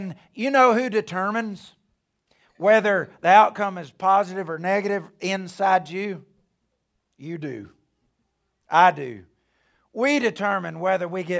you know who determines whether the outcome is positive or negative inside you? You do. I do. We determine whether we get